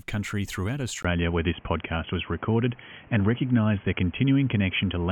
country throughout Australia where this podcast was recorded and recognise their continuing connection to